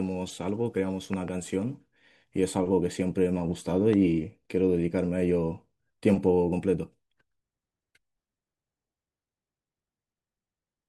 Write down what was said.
hacemos algo, creamos una canción y es algo que siempre me ha gustado y quiero dedicarme a ello tiempo completo.